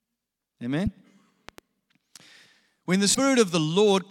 Amen? When the Spirit of the Lord